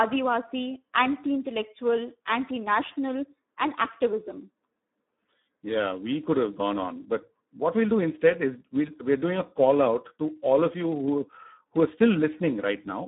adivasi, anti intellectual, anti national, and activism. Yeah, we could have gone on, but what we'll do instead is we we are doing a call out to all of you who who are still listening right now.